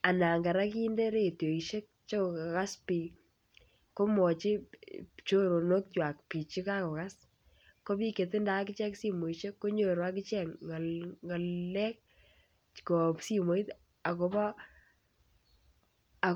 anan koraa kinde radioishek sikokas bik kimwochi choronok kwak bik chekakokas, kobik chetindo akichek somoishek konyoru akichek ngol ngalek koyob somoit akobo